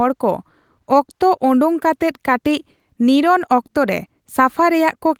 ᱦᱚᱲᱠᱚ ᱚᱠᱛᱚ ᱚᱰᱳᱠ ᱠᱟᱛᱮ ᱠᱟᱴᱤᱪ ᱱᱤᱨᱚᱱ ᱚᱠᱛᱚ ᱨᱮ ᱥᱟᱯᱷᱟ ᱨᱮᱭᱟᱜ ᱠᱚ